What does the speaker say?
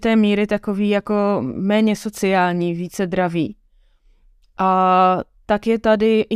míry takový jako méně sociální, více dravý. A tak je tady, i